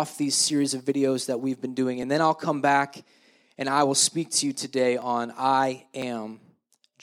these series of videos that we've been doing. And then I'll come back and I will speak to you today on I Am